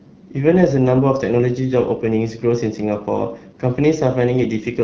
even as the number of technology job openings grows in Singapore companies are finding it difficult